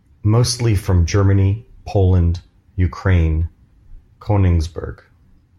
Mostly from Germany, Poland, Ukraine, Koningsberg.